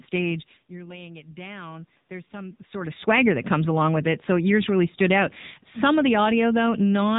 stage, you're laying it down. There's some sort of swagger that comes along with it. So yours really stood out. Some of the audio, though, not